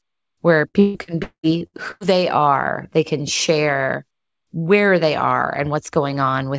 where people can be who they are. They can share where they are and what's going on with